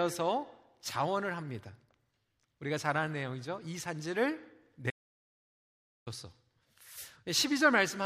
내어서 자원을 합니다. 우리가 잘 아는 내용이죠. 이 산지를 주소서. 12절 말씀